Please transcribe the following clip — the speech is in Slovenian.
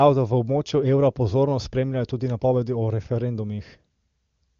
da v območju evra pozorno spremljajo tudi napovedi o referendumih.